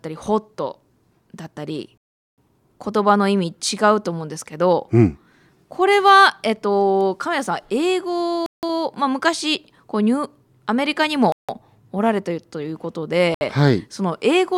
たりホットだったり言葉の意味違うと思うんですけど、うん、これは、えっと、神谷さん英語、まあ、昔こうニュアメリカにもおられたということで、はい、その英語